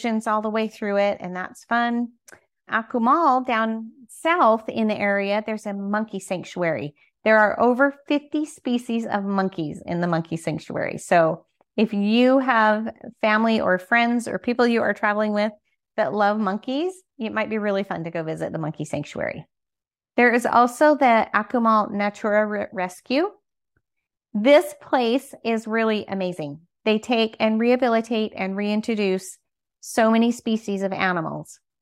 all the way through it, and that's fun. Akumal, down south in the area, there's a monkey sanctuary. There are over 50 species of monkeys in the monkey sanctuary. So if you have family or friends or people you are traveling with that love monkeys, it might be really fun to go visit the monkey sanctuary. There is also the Akumal Natura Rescue, this place is really amazing. They take and rehabilitate and reintroduce so many species of animals.